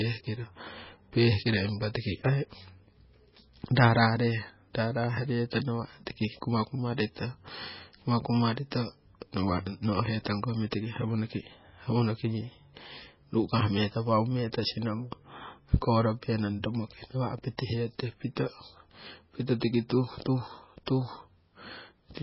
pehkiro, pehkiro impa tiki aii rarah reto nawa' tiki kumakuma rito nawa' nohetong kong mitike howonoki yii ru'kah meto paumeto korope nong romoki. Nawa' pitehe tute pito tiki tuh tuh